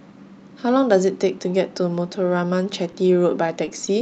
How Long Does IT Take to get to Muthuraman Chetty Road By Taxi